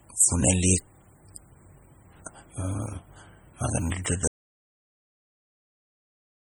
funalik ma- ma ga na dodorang nandi